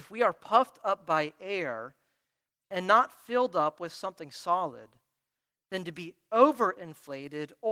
if we are puffed up by air and not filled up with something solid, then to be overinflated